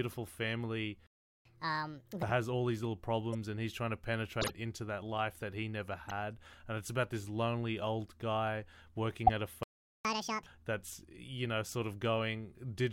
beautiful family um, that has all these little problems, and he's trying to penetrate into that life that he never had. And it's about this lonely old guy working at a photo shop that's, you know, sort of going